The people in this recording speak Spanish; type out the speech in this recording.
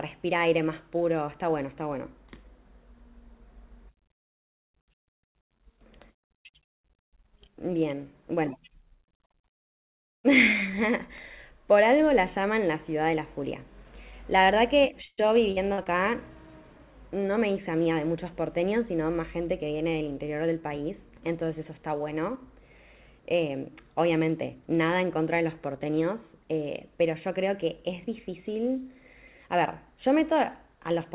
respira aire más puro, está bueno, está bueno. Bien, bueno, por algo la llaman la ciudad de la furia. La verdad que yo viviendo acá no me hice amiga de muchos porteños, sino más gente que viene del interior del país, entonces eso está bueno. Eh, obviamente, nada en contra de los porteños, eh, pero yo creo que es difícil. A ver, yo meto a los